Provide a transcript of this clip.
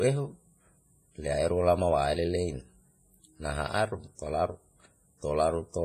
ehu lea eru lama wa'a ele lein naha aru tolaru tolaru tola